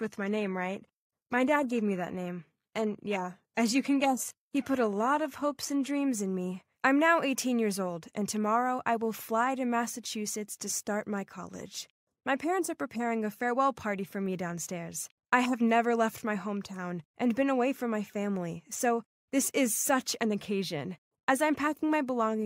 with my name, right? My dad gave me that name. And yeah, as you can guess, he put a lot of hopes and dreams in me. I'm now 18 years old, and tomorrow I will fly to Massachusetts to start my college. My parents are preparing a farewell party for me downstairs. I have never left my hometown and been away from my family, so this is such an occasion. As I'm packing my belongings